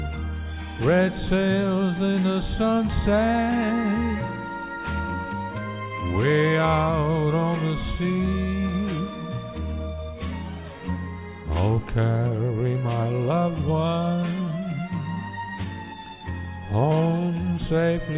Red sails in the sunset, way out on the sea. I'll carry my loved one home safely